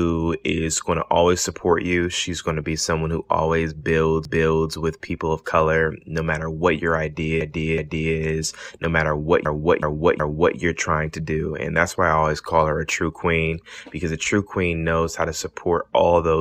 who is going to always support you. She's going to be someone who always builds with people of color, no matter what your idea is, no matter what you're trying to do. And that's why I always call her a true queen because a true queen knows how to support all those